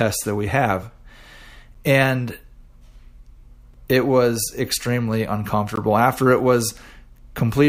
tests that we have. And it was extremely uncomfortable. After it was completed,